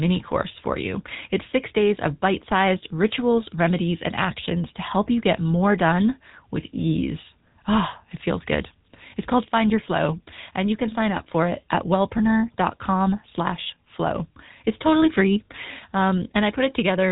mini course for you. It's six days of bite sized rituals, remedies, and actions to help you get more done with ease. Oh, it feels good. It's called Find Your Flow, and you can sign up for it at wellpreneur.com slash flow. It's totally free. Um, and I put it together